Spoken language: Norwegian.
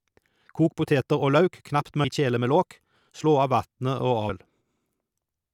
Kok poteter og lauk knapt i kjele med lokk , slå av vatnet og avkjøl.